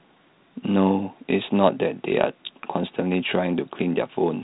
no it's not that they are constantly trying to clean their phones